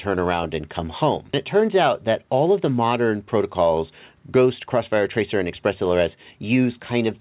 turn around and come home? And it turns out that all of the modern protocols Ghost, Crossfire Tracer, and ExpressLRS use kind of